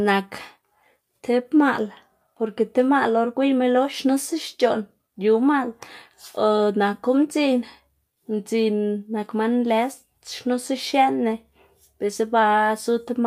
nak tib maꞌl porke tib maꞌl or gwiyma lo xnusa xc̲h̲oꞌn, yu maꞌl o naku mdzin, mdzin nak man nlëts xnusa xieꞌnna, biꞌltsa ba zu tib